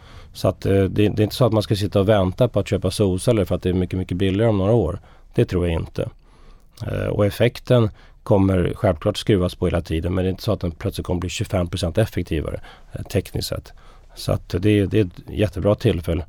Så att det, det är inte så att man ska sitta och vänta på att köpa solceller för att det är mycket, mycket billigare om några år. Det tror jag inte. Och effekten kommer självklart skruvas på hela tiden men det är inte så att den plötsligt kommer bli 25 effektivare tekniskt sett. Så att det, det är ett jättebra tillfälle